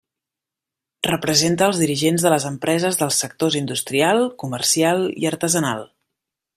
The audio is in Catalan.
Representa els dirigents de les empreses dels sectors industrial, comercial i artesanal.